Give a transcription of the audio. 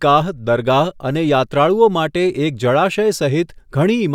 ખાનકાહ, દરગાહ અને યાત્રાળુઓ માટે એક જળાશય સહિત ઘણી